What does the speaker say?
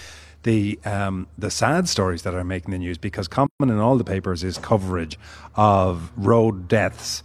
the um, the sad stories that are making the news because common in all the papers is coverage of road deaths.